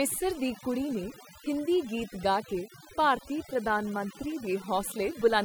ਮਿਸਰ ਦੀ ਕੁੜੀ ਨੇ ਹਿੰਦੀ ਗੀਤ ਗਾ ਕੇ ਭਾਰਤੀ ਪ੍ਰਧਾਨ ਮੰਤਰੀ ਦੇ ਹੌਂਸਲੇ ਬੁਲੰਦ